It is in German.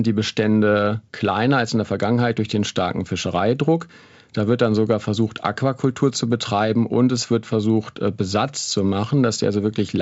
die Bestände kleiner als in der Vergangenheit durch den starken Fischereidruck. Da wird dann sogar versucht, Aquakultur zu betreiben und es wird versucht, äh, Besatz zu machen, dass die also wirklich